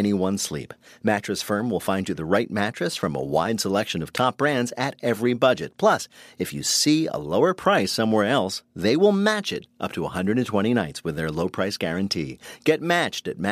anyone sleep. Mattress Firm will find you the right mattress from a wide selection of top brands at every budget. Plus, if you see a lower price somewhere else, they will match it up to 120 nights with their low price guarantee. Get matched at